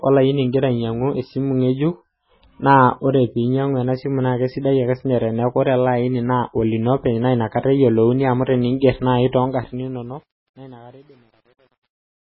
olaini ingira ainyangu olaini ngejuk amuu keeta